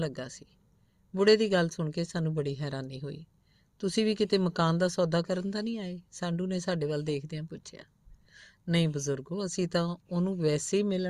ਲੱਗਾ ਸੀ ਬੁੜੇ ਦੀ ਗੱਲ ਸੁਣ ਕੇ ਸਾਨੂੰ ਬੜੀ ਹੈਰਾਨੀ ਹੋਈ ਤੁਸੀਂ ਵੀ ਕਿਤੇ ਮਕਾਨ ਦਾ ਸੌਦਾ ਕਰਨ ਤਾਂ ਨਹੀਂ ਆਏ ਸਾਡੂ ਨੇ ਸਾਡੇ ਵੱਲ ਦੇਖਦਿਆਂ ਪੁੱਛਿਆ ਨਹੀਂ ਬਜ਼ੁਰਗੋ ਅਸੀਂ ਤਾਂ ਉਹਨੂੰ ਵੈਸੇ ਹੀ ਮਿਲਣ